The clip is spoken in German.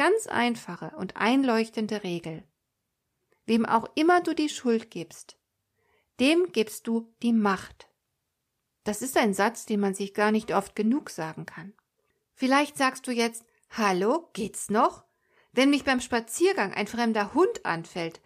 ganz einfache und einleuchtende Regel. Wem auch immer du die Schuld gibst, dem gibst du die Macht. Das ist ein Satz, den man sich gar nicht oft genug sagen kann. Vielleicht sagst du jetzt, hallo, geht's noch? Wenn mich beim Spaziergang ein fremder Hund anfällt,